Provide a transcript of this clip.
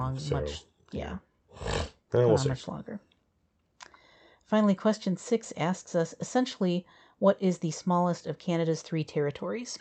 along so, much, yeah. yeah. Then we'll see. much longer. Finally, question six asks us essentially what is the smallest of Canada's three territories?